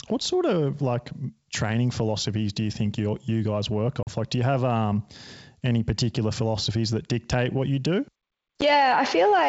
what sort of like training philosophies do you think you you guys work off like do you have um any particular philosophies that dictate what you do yeah i feel